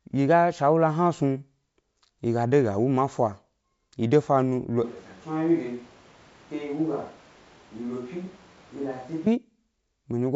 yi ga shawula hna snu, yi ga de ga wu ma ʻfa yi dé fa nu lo esa tswnawyi ge ke yi wuga yi lo ʻpyi, yi la tsi ʻpyi, mi nyigo